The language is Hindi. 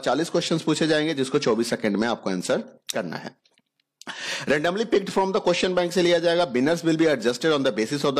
चालीस क्वेश्चन पूछे जाएंगे जिसको चौबीस सेकंड में आपको आंसर करना है randomly picked from the question bank से लिया जाएगा winners will be adjusted on the basis of the